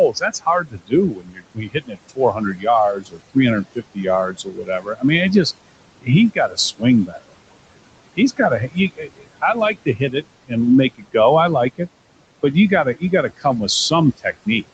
That's hard to do when you're when you're hitting it 400 yards or 350 yards or whatever. I mean, it just he's got to swing better. He's got to. Eh, eh, I like to hit it and make it go. I like it, but you got to you got to come with some technique.